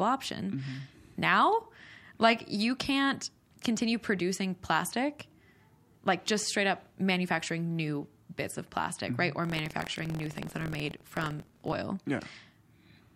option. Mm-hmm. Now, like you can't continue producing plastic, like just straight up manufacturing new bits of plastic, mm-hmm. right? Or manufacturing new things that are made from oil. Yeah.